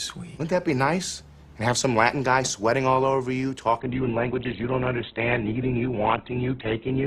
sweet? Wouldn't that be nice? And have some Latin guy sweating all over you, talking to you in languages you don't understand, needing you, wanting you, taking